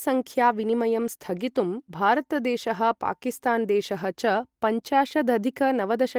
जनसङ्ख्याविनिमयं स्थगितुं, भारतदेशः पाकिस्तान् देशः च पञ्चाशदधिक नवदशशतं